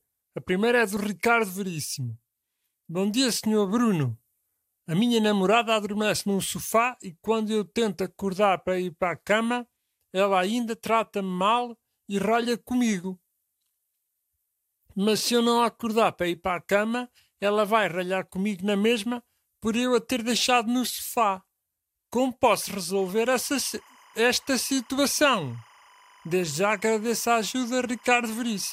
A primeira é do Ricardo Veríssimo. Bom dia, senhor Bruno. A minha namorada adormece num sofá e quando eu tento acordar para ir para a cama, ela ainda trata-me mal e ralha comigo. Mas se eu não acordar para ir para a cama, ela vai ralhar comigo na mesma por eu a ter deixado no sofá. Como posso resolver essa, esta situação? Desde já agradeço a ajuda, Ricardo Veríssimo.